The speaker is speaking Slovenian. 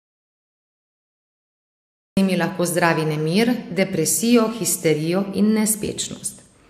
njimi lahko zdravi nemir, depresijo, histerijo in nespečnost.